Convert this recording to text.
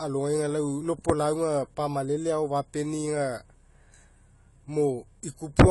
alogai aga lau opolau aga pamalele ao fapeni'i aga mo ikupu